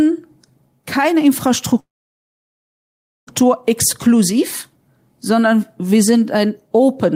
keine Infrastruktur exklusiv, sondern wir sind ein Open